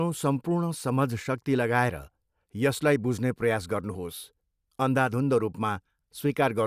सम्पूर्ण समझशक्ति लगाएर यसलाई बुझ्ने प्रयास गर्नुहोस् अन्धाधुन्ध रूपमा स्वीकार